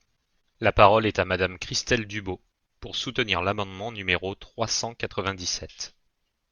La parole est à Madame Christelle Dubos, pour soutenir l’amendement numéro trois cent quatre-vingt-dix-sept.